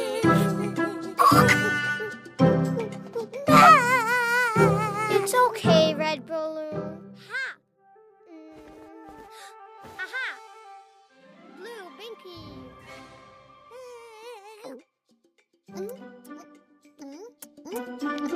Aha! Blue Binky. Oh.